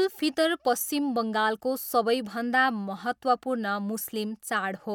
फितर पश्चिम बङ्गालको सबैभन्दा महत्त्वपूर्ण मुस्लिम चाड हो।